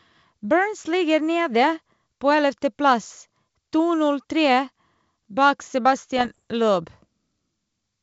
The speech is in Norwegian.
Burns ligger nede på ellevteplass, 2.03 bak Sebastien Loeb.